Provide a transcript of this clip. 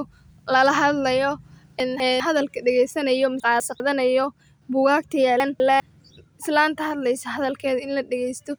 lalahadlayo ee hadalka dageysanayo mise qaadanayo bugagta yaalan islanta hadlaysa hadalkeeda in ladagaysto